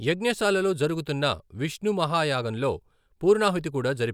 యజ్ఞశాలలో జరుగుతున్న విష్ణు మహాయాగంలో పూర్ణాహుతి కూడా